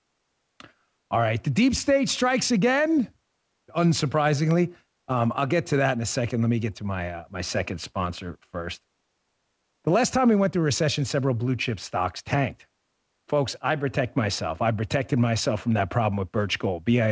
All right, the deep state strikes again, unsurprisingly. Um, I'll get to that in a second. Let me get to my uh, my second sponsor first. The last time we went through a recession, several blue chip stocks tanked. Folks, I protect myself. I protected myself from that problem with Birch Gold, B I